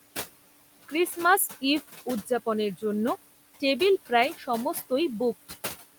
Christmas, Eve, উদযাপনের জন্য, table প্রায় সমস্তই বুকড